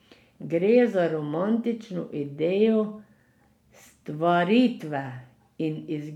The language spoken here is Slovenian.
Gre za romantično idejo stvaritve in